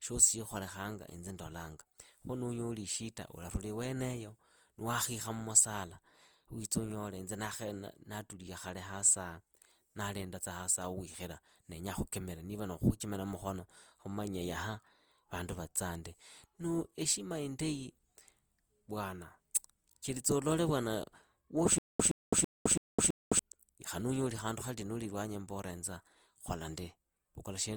shosi shiikholekhanga inze ndolanga. Khu nunyoli ishita ularula iweneyo niwakhikha musala witse unyole inze ndatulia khale hasiaha, ndalindatsa hasiaha hawikhile ndenya khuchimire niva nikhuchimira mukhono khumanye yaha vandu vatsaa ndi. heshima indahi, vwana chelitsa ulole vwana woosho Khali nuunyoli khandu khati nuuli ilwanyi umbole henza kholandi, vukula shinduishi